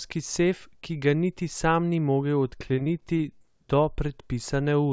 sef, ki ga niti sam ni mogel odkleniti do predpisane